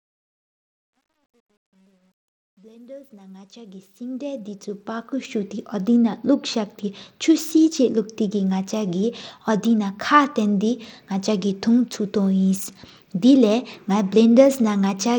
ཕན་ཏུ་ཁ་མེན་ཅ་གི་ཕེན་དོ་ཨིན། བླན་ཌར་ན་ནག་ཅ་གི་སིན་ད་དི་གཅུ་པག་པོ་སུག་ཏེ། ཨོ་དེ་ན་ཤ་ཀླུག་འཛག་པེ་ཅུ་གསེ་ཆི་ནག་ཅ་གི་ཀླུག། ཟག་ཏེ་གི་ཨོ་དི་ན་ཁག་ཐེན་དྲི་ཐུང་ཅུ་ཐོ་ཨིན། དེ་ལའི་ནག་ཅ་གི་བླན་ཌར་ན་ཟེ་མ་ཨོ་མ་དི་གཅུ།